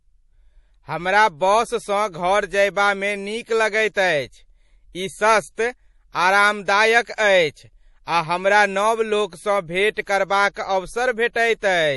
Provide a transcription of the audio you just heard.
हमरा बससँ घर जयबामे नीक लगैत अछि। ई सस्त, आरामदायक अछि आ हमरा नव लोकसभसँ भेँट करबाक अवसर भेटैत अछि।